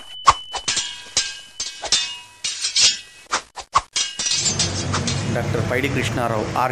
doctor Paidi Krishnarao